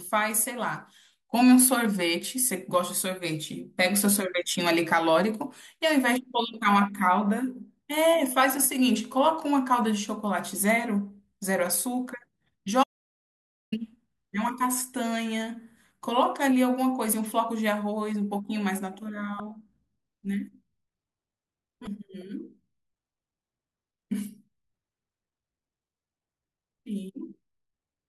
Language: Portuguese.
faz, sei lá. Come um sorvete, você gosta de sorvete, pega o seu sorvetinho ali calórico e ao invés de colocar uma calda, é, faz o seguinte, coloca uma calda de chocolate zero, zero açúcar, joga amendoim, né, uma castanha, coloca ali alguma coisa, um floco de arroz, um pouquinho mais natural, né? E-